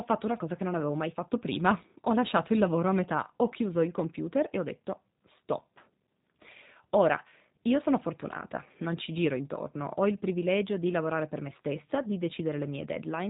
fatto una cosa che non avevo mai fatto prima, ho lasciato il lavoro a metà, ho chiuso il computer e ho detto stop. Ora, io sono fortunata, non ci giro intorno, ho il privilegio di lavorare per me stessa, di decidere le mie deadlines,